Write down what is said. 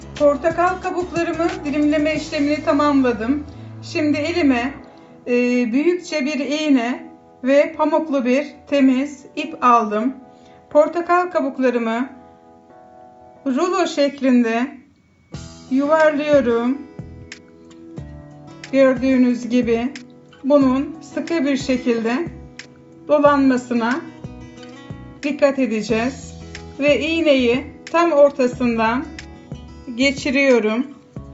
Portakal kabuklarımı dilimleme işlemini tamamladım. Şimdi elime e, büyükçe bir iğne ve pamuklu bir temiz ip aldım. Portakal kabuklarımı rulo şeklinde yuvarlıyorum. Gördüğünüz gibi bunun sıkı bir şekilde dolanmasına dikkat edeceğiz ve iğneyi tam ortasından geçiriyorum.